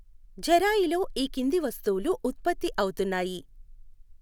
ఝెరాయిలో ఈ కింది వస్తువులు ఉత్పత్తి అవుతున్నాయి.